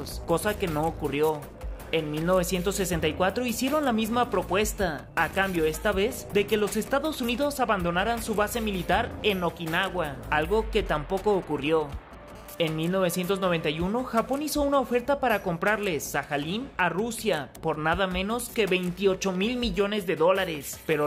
cosa que no ocurrió. En 1964 hicieron la misma propuesta, a cambio esta vez de que los Estados Unidos abandonaran su base militar en Okinawa, algo que tampoco ocurrió. En 1991, Japón hizo una oferta para comprarle Sajalín a Rusia por nada menos que 28 mil millones de dólares, pero